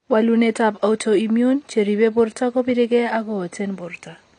Walunetab autoimmune, cheribe borto kobire gee ak kooten borto.